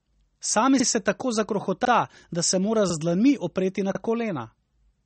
Sami se tako zakrohota, da se mora z dlanmi opreti na kolena.